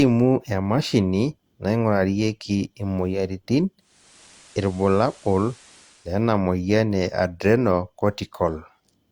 emashini naingurarieki imoyiaritin irbulabol lena moyian e Adrenocortical